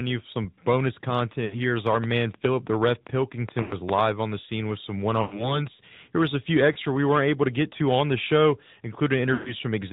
you some bonus content. Here's our man Philip the Ref Pilkington was live on the scene with some one-on-ones. Here was a few extra we weren't able to get to on the show, including interviews from